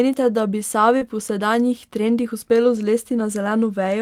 menite, da bi Savi po sedanjih trendih uspelo zlesti na zeleno vejo?